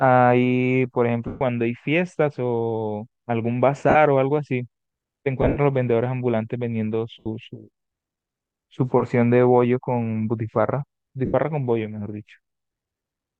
ahí, por ejemplo, cuando hay fiestas o algún bazar o algo así. se encuentran los vendedores ambulantes vendiendo su, su, su porción de bollo con butifarra, butifarra con bollo, mejor dicho.